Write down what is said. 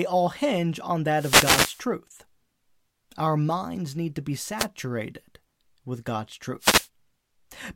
all hinge on that of God's truth. Our minds need to be saturated with God's truth.